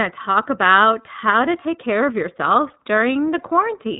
to talk about how to take care of yourself during the quarantine.